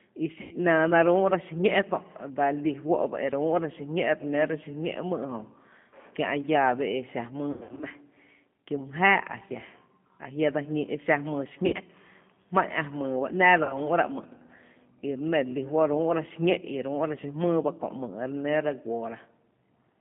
i xiro ‘nⱥⱥ ná re úú’ra xiñó’ kö’ dsa lí fó’ ba e re úú’ra xiñó’ ere nóra xiñó’ ‘myy’ jö, kiä’ llave exa jmýý e re nɇ, kí mý jáaá’ ajia’ dse jñi ‘myy’ xí ñó’ jmá’n ä’ jmyy ba ‘nⱥⱥ dsa üü’ra ‘myy’ i re nɇ re lí fo’ e re úú’ra xiñó’ o re úú’ra xí jmýý bá e re nǿ ra guoorá.